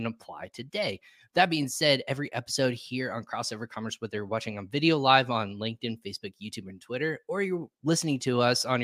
apply today. That being said, every episode here on Crossover Commerce, whether you're watching on video live on LinkedIn, Facebook, YouTube, and Twitter, or you're listening to us on